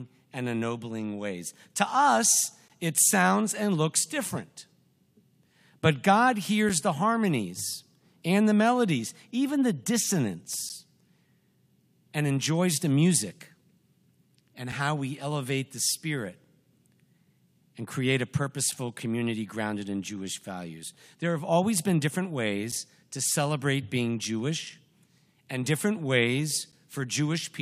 and ennobling ways. To us, it sounds and looks different. But God hears the harmonies and the melodies, even the dissonance, and enjoys the music and how we elevate the spirit and create a purposeful community grounded in Jewish values. There have always been different ways to celebrate being Jewish and different ways for Jewish